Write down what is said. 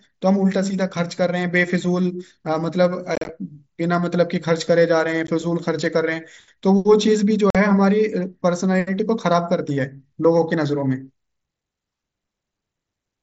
तो हम उल्टा सीधा खर्च कर रहे हैं बेफिजूल अ, मतलब अ, बिना मतलब कि खर्च करे जा रहे हैं फिजूल खर्चे कर रहे हैं तो वो चीज भी जो है हमारी पर्सनालिटी को खराब करती है लोगों की नजरों में